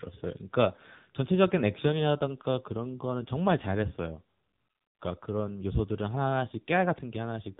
들었어요. 그러니까 전체적인 액션이라던가 그런 거는 정말 잘했어요. 그러니까 그런 요소들은 하나씩, 하나 깨알 같은 게 하나씩